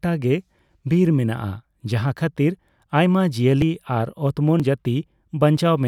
ᱵᱤᱨ ᱢᱮᱱᱟᱜᱼᱟ ᱡᱟᱦᱟᱸ ᱠᱷᱟᱛᱤᱨ ᱟᱭᱢᱟ ᱡᱤᱭᱟᱹᱞᱤ ᱟᱨ ᱚᱛᱢᱚᱱ ᱡᱟᱹᱛᱤ ᱵᱟᱧᱪᱟᱣ